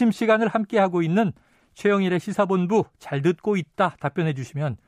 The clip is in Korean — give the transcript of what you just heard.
시간을 함께 하고 있는 최영일의 시사본부 잘 듣고 있다 답변해 주시면